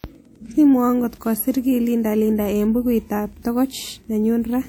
Simwowon ngot kosir kii linda Linda eng' bookuitab togoch nenyun raa